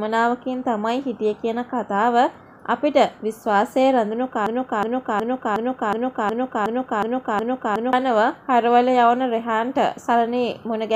උමනාවකින් තමයි හිටියේ කියන කතාව අපිට විශ්වාසයේ රඳුණු රුක්ෂානව හරවල යවන රෙහන්ට සරණී මුණ